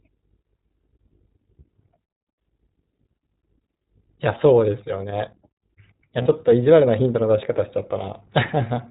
や、そうですよね。いや、ちょっと意地悪なヒントの出し方しちゃったな。